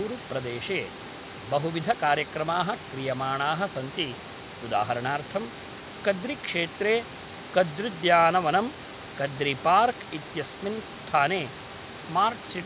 प्रदेशे बहुविधकार्यक्रमाः क्रियमाणाः सन्ति उदाहरणार्थं कद्रिक्षेत्रे कद्र्युद्यानवनं कद्रिपार्क् इत्यस्मिन् स्थाने स्मार्ट् सिटि